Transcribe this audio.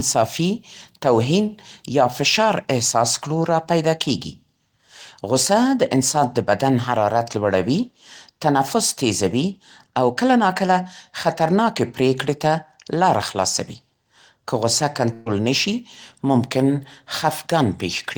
ناانصافي، توهین یا فشار احساس کړو، راپیدا کېږي. غوسه د انسان د بدن حرارت لوړوي، تنفس تېزوي، او کله ناکله خطرناکې پرېکړې ته لاره خلاصوي. که غوسه کنترول نه شي ممکن خفګان پېښ کړي.